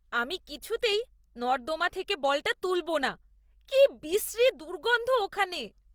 আমি কিছুতেই নর্দমা থেকে বলটা তুলবো না। কি বিশ্রী দুর্গন্ধ ওখানে।